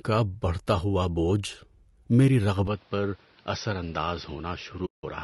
کا بڑھتا ہوا بوجھ میری رغبت پر اثر انداز ہونا شروع ہو رہا